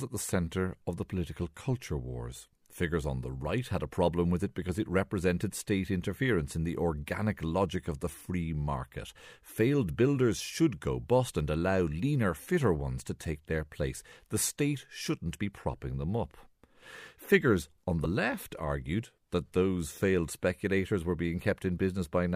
at the centre of the political culture wars. Figures on the right had a problem with it because it represented state interference in the organic logic of the free market. Failed builders should go bust and allow leaner, fitter ones to take their place. The state shouldn't be propping them up. Figures on the left argued that those failed speculators were being kept in business by